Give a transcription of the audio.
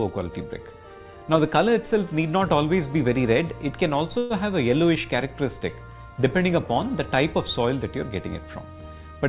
quality brick. Now the color itself need not always be very red, it can also have a yellowish characteristic depending upon the type of soil that you're getting it from.